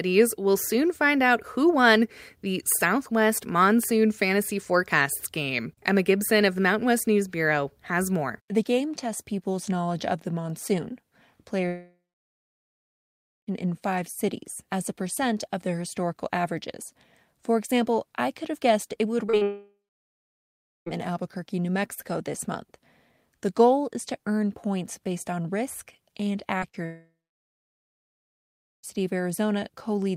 cities will soon find out who won the Southwest Monsoon Fantasy Forecasts game. Emma Gibson of the Mountain West News Bureau has more. The game tests people's knowledge of the monsoon. Players in five cities as a percent of their historical averages. For example, I could have guessed it would rain in Albuquerque, New Mexico this month. The goal is to earn points based on risk and accuracy. University of Arizona co leads